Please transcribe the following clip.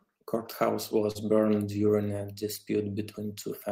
courthouse was burned during a dispute between two